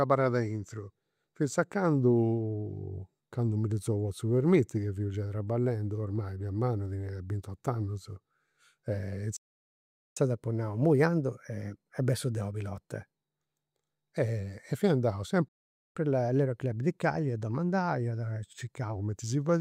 abarrat aintru. Finzas a candu, candu mi ddu seu potziu permittiri ca fiu già traballendu ormai, fia mannu e tenia bintot'annus. E inzaras apu nau, andu e bessu deu u' pilota. E fia andau, sempri a l'aereo club di Cagliari, a domandai, ia circau cumenti si